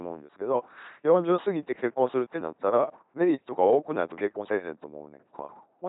思うんですけど、40過ぎて結婚するってなったら、メリットが多くないと結婚せえへんと思うねんか。ほ